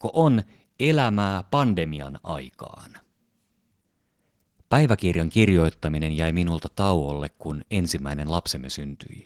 on Elämää pandemian aikaan. Päiväkirjan kirjoittaminen jäi minulta tauolle, kun ensimmäinen lapsemme syntyi.